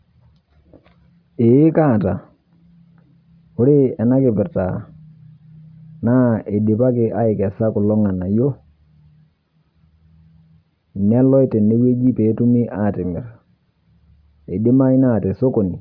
Ee kaata, ore ena kipirta naa idipaki aikesa kulo ng'anayio neloi teneweuji pee etumi aatimirr idimayu naa tesokoni